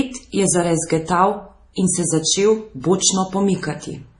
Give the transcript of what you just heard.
je zarezgetal in se začel bočno pomikati.